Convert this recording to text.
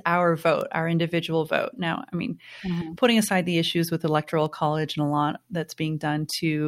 our vote, our individual vote. Now, I mean, mm-hmm. putting aside the issues with electoral college and a lot that's being done to